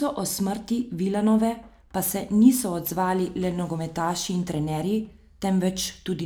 o smrti Vilanove pa se niso odzvali le nogometaši in trenerji, temveč tudi